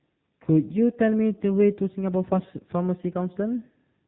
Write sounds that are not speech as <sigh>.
Could YOU Tell Me The Way to Singapore <unintelligible> Pharmacy Council